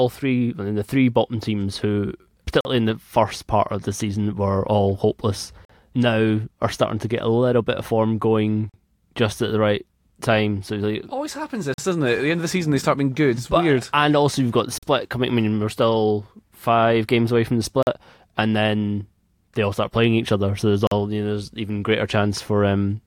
all three, I mean, the three bottom teams who, particularly in the first part of the season, were all hopeless, now are starting to get a little bit of form going just at the right time. So like, always happens, this doesn't it? At the end of the season, they start being good. It's but, weird. And also, you've got the split coming. I mean, we're still five games away from the split, and then they all start playing each other. So there's all you know, there's even greater chance for um